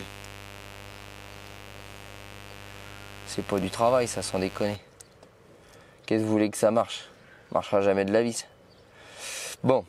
C'est pas du travail ça sans déconner. Qu'est-ce que vous voulez que ça marche Marchera jamais de la vis. Bon,